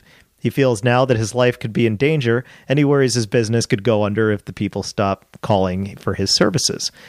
He feels now that his life could be in danger, and he worries his business could go under if the people stop calling for his services.